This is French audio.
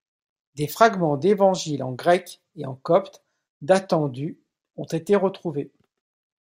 Des fragments d'évangiles en grec et en copte datant du ont été retrouvés.